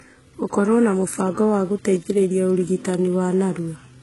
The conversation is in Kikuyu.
gũkorũo na mũbango wa gũteithĩrĩria ũrigitani wa narua.